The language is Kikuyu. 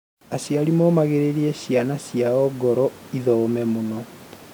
aciari momagirĩrĩe ciana ciao ngoro ithome mũno.